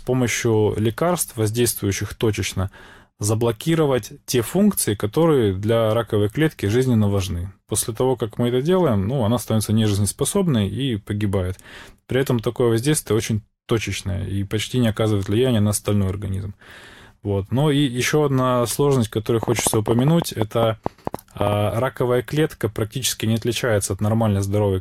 помощью лекарств, воздействующих точечно заблокировать те функции, которые для раковой клетки жизненно важны. После того, как мы это делаем, ну, она становится нежизнеспособной и погибает. При этом такое воздействие очень точечное и почти не оказывает влияния на остальной организм. Вот. Но и еще одна сложность, которую хочется упомянуть, это а, раковая клетка практически не отличается от нормально здоровой